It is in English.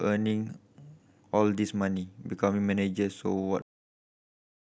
earning all this money becoming managers so what